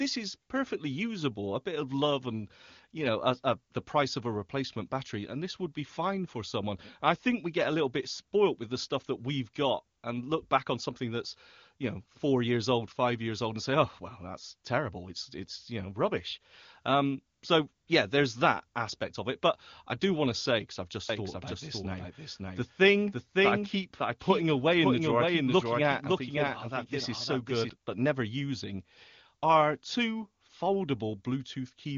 This is perfectly usable, a bit of love and, you know, a, a, the price of a replacement battery, and this would be fine for someone. I think we get a little bit spoilt with the stuff that we've got and look back on something that's, you know, four years old, five years old, and say, oh, well, that's terrible. It's, it's you know, rubbish. Um, so, yeah, there's that aspect of it. But I do want to say, because I've just thought about this now, the thing that I keep putting away in the drawer, I keep looking at and thinking, oh, that this is so good, but never using, are two foldable Bluetooth